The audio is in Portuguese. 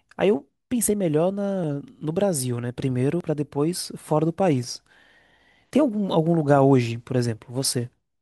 Aí eu pensei melhor na, no Brasil, né? Primeiro, pra depois fora do país. Tem algum, algum lugar hoje, por exemplo, você?